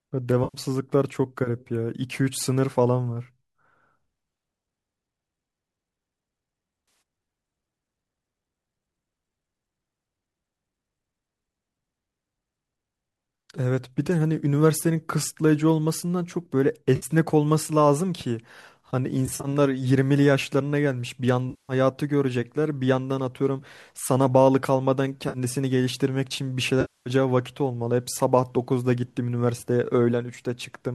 Devamsızlıklar çok garip ya. iki üç sınır falan var. Evet bir de hani üniversitenin kısıtlayıcı olmasından çok böyle esnek olması lazım ki hani insanlar 20'li yaşlarına gelmiş bir yandan hayatı görecekler bir yandan atıyorum sana bağlı kalmadan kendisini geliştirmek için bir şeyler yapacağı vakit olmalı. Hep sabah 9'da gittim üniversiteye öğlen 3'te çıktım